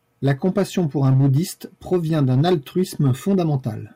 La compassion, pour un Bouddhiste, provient d'un altruisme fondamental.